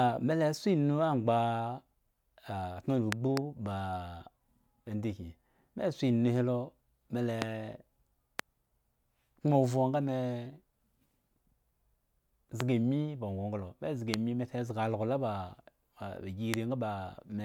mela soinu amgba atno la ugbu ba indigyin me soinu helo mela ekpoŋ ovhro nga mezga ami ba ngonglo, me zga ami, me sa zga algo la ba, bagi irri ngaba ba me